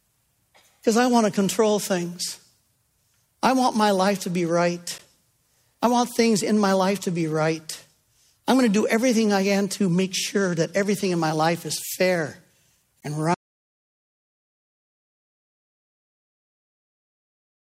because I want to control things. I want my life to be right. I want things in my life to be right. I'm going to do everything I can to make sure that everything in my life is fair and